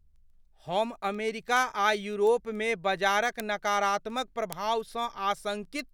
हम अमेरिका आ यूरोपमे बजारक नकारात्मक प्रभावसँ आशंकित